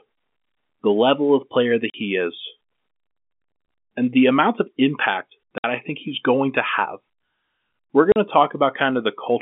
the level of player that he is and the amount of impact that I think he's going to have. We're going to talk about kind of the